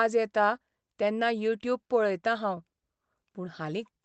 येता तेन्ना युट्यूब पळयतां हांव. पूण हालीं